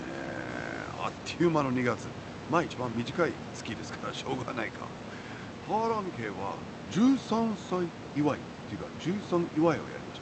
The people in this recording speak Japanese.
あっという間の2月まあ一番短い月ですからしょうがないかハーラン家は13歳祝いっていうか13祝いをやりまし